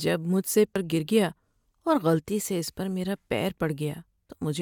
جب مجھ سے پر گر گیا اور غلطی سے اس پر میرا پیر پڑ گیا تو مجھے